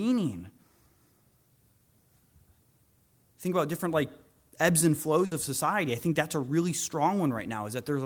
meaning think about different like ebbs and flows of society. I think that's a really strong one right now is that there's a